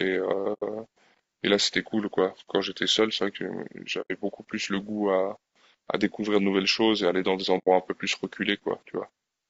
et, euh, et là c'était cool quoi. Quand j'étais seul, c'est vrai que j'avais beaucoup plus le goût à, à découvrir de nouvelles choses et aller dans des endroits un peu plus reculés quoi, tu vois.